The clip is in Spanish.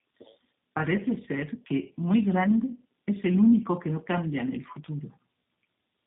Parece ser que Muy Grande es el único que no cambia en el futuro.